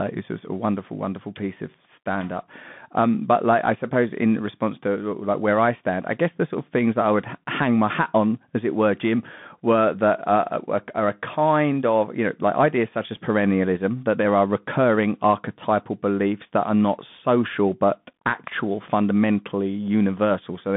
It was a wonderful, wonderful piece of stand up. Um, but like, I suppose in response to like where I stand, I guess the sort of things that I would hang my hat on, as it were, Jim, were that uh, are a kind of, you know, like ideas such as perennialism, that there are recurring archetypal beliefs that are not social but actual, fundamentally universal. So